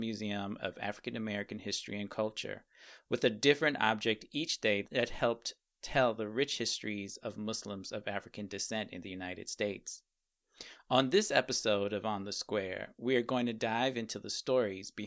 Museum of African American History and Culture, with a different object each day that helped tell the rich histories of Muslims of African descent in the United States. On this episode of On the Square, we are going to dive into the stories